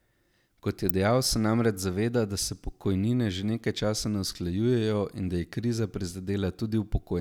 Kot je dejal, se namreč zaveda, da se pokojnine že nekaj časa ne usklajujejo in da je kriza prizadela tudi